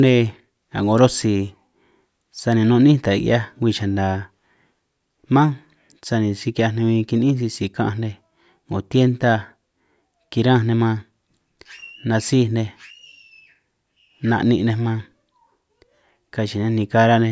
nga 'ngo rotsi sani nun ni'ín taj 'hiaj ngwii chana mánj, sani si ki'hiaj ninj kini'ín sisi ka'anj nej 'ngo tienda kiranj nej man nasij nej na'nin' nej man kachi'i nej ni kara' nej